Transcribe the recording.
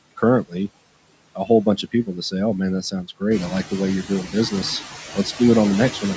currently a whole bunch of people that say, "Oh man, that sounds great. I like the way you're doing business. Let's do it on the next one. I